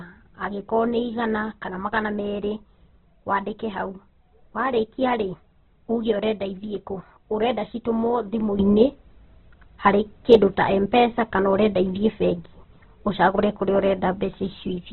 Angĩkorwo nĩ igana kana magana merĩ waandĩke hau, warĩkia rĩ, uuge ũrenda ithiĩ kũ, ũrenda citũmwo thimũ-inĩ harĩ kĩndũ ta Mpesa kana ũrenda ĩthiĩ bengi? Ũcagũre kũrĩa ũrenda mbeca icio ithiĩ.